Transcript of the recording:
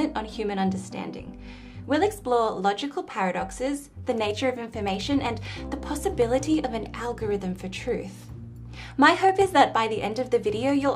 on human understanding. We'll explore logical paradoxes, the nature of information, and the possibility of an algorithm for truth. My hope is that by the end of the video, you'll